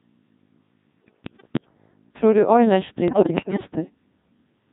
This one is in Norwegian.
Tror du Oilers blir norgesmester?